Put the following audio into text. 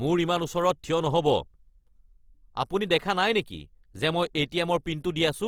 মোৰ ইমান ওচৰত থিয় নহ'ব! আপুনি দেখা নাই নেকি যে মই এ.টি.এম.ৰ পিনটো দি আছোঁ?